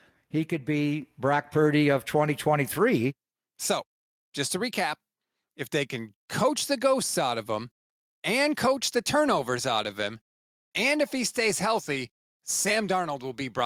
he could be Brock Purdy of 2023. So, just to recap, if they can coach the ghosts out of him and coach the turnovers out of him, and if he stays healthy, Sam Darnold will be Brock